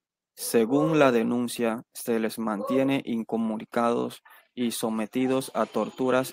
Según la denuncia, se les mantiene incomunicados y sometidos a torturas